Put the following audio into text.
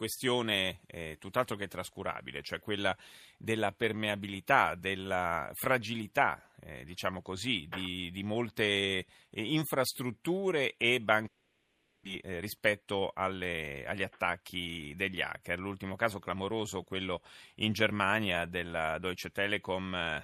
questione eh, tutt'altro che trascurabile, cioè quella della permeabilità, della fragilità, eh, diciamo così, di, di molte eh, infrastrutture e banche eh, rispetto alle, agli attacchi degli hacker. L'ultimo caso clamoroso, quello in Germania della Deutsche Telekom,